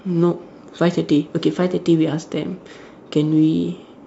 nope five thirty okay five thirty we ask them can we